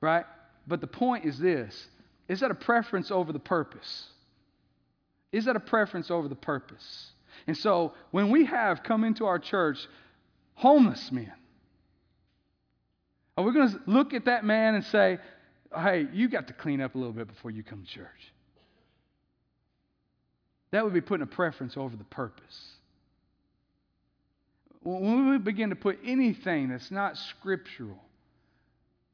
right? But the point is this is that a preference over the purpose? Is that a preference over the purpose? And so when we have come into our church homeless men, are we going to look at that man and say, hey, you got to clean up a little bit before you come to church? That would be putting a preference over the purpose. When we begin to put anything that's not scriptural,